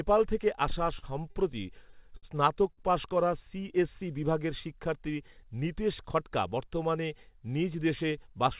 নেপাল থেকে আসা সম্প্রতি স্নাতক পাস করা সিএসসি বিভাগের শিক্ষার্থী নিতেশ খঠকা বর্তমানে নিজ দেশে বাস